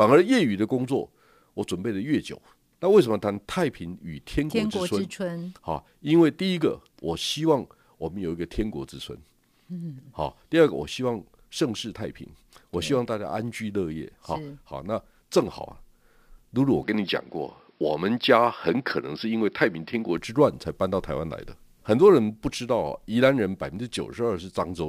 而业余的工作，我准备的越久，那为什么谈太平与天国之春？好，因为第一个，我希望我们有一个天国之春，嗯，好，第二个，我希望盛世太平。我希望大家安居乐业，好，好，那正好啊。露露，我跟你讲过，我们家很可能是因为太平天国之乱才搬到台湾来的。很多人不知道，宜兰人百分之九十二是漳州